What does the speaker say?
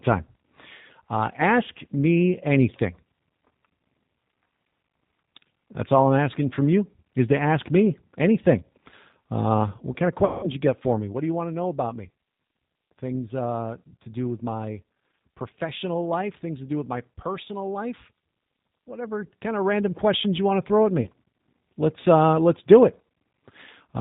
time. Uh, ask me anything. That's all I'm asking from you is to ask me anything. Uh, what kind of questions you get for me? What do you want to know about me? Things uh, to do with my professional life, things to do with my personal life, whatever kind of random questions you want to throw at me. Let's uh, let's do it.